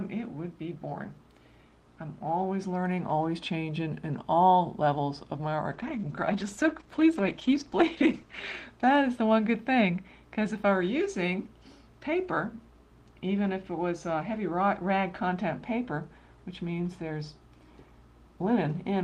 it would be boring. I'm always learning, always changing in all levels of my artwork. I can cry. just so pleased the way it keeps bleeding. that is the one good thing. Because if I were using paper, even if it was uh, heavy rag content paper, which means there's linen in